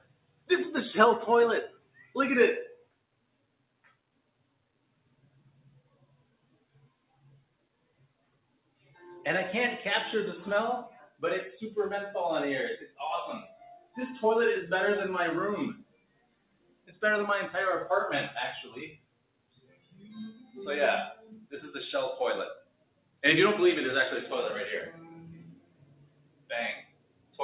This is the Shell toilet. Look at it. And I can't capture the smell but it's super menthol in here. It's, it's awesome. This toilet is better than my room. It's better than my entire apartment, actually. So yeah, this is the shell toilet. And if you don't believe me, there's actually a toilet right here. Bang.